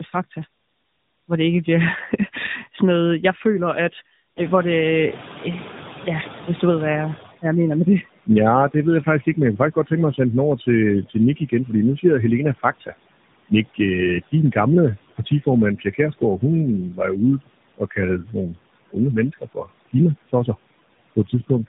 fakta, hvor det ikke bliver sådan noget, jeg føler, at øh, hvor det, øh, ja, hvis du ved, hvad jeg, hvad jeg mener med det. Ja, det ved jeg faktisk ikke, men jeg kunne faktisk godt tænke mig at sende den over til, til Nick igen, fordi nu siger Helena fakta. Nick, øh, din gamle partiformand, Pia Kærsgaard, hun var jo ude og kalde nogle unge mennesker for klimatosser på et tidspunkt.